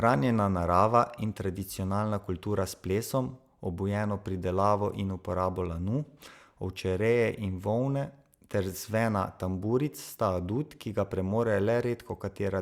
Ohranjena narava in tradicionalna kultura s plesom, obujeno pridelavo in uporabo lanu, ovčereje in volne ter zvena tamburic sta adut, ki ga premore le redkokatera